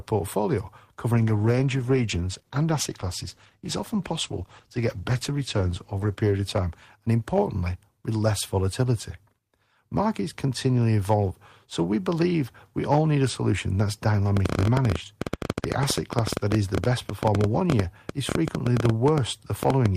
portfolio covering a range of regions and asset classes, it's often possible to get better returns over a period of time and, importantly, with less volatility. Markets continually evolve, so we believe we all need a solution that's dynamically managed. The asset class that is the best performer one year is frequently the worst the following year